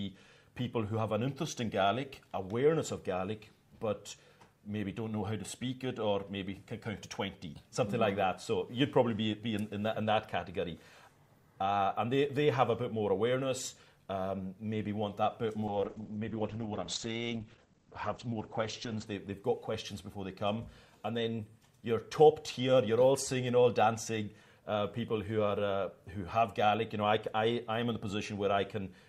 be people who have an interest in Gaelic, awareness of Gaelic, but maybe don't know how to speak it or maybe can count to 20, something mm -hmm. like that. So you'd probably be, be in, in, that, in that category. Uh, and they, they have a bit more awareness, um, maybe want that bit more, maybe want to know what I'm saying, have more questions, they, they've got questions before they come. And then you're top tier, you're all singing, all dancing, uh, people who are uh, who have Gaelic. You know, I, I, I'm in the position where I can